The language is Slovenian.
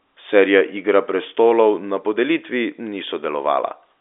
Serija Igra prestolov na podelitvi ni sodelovala.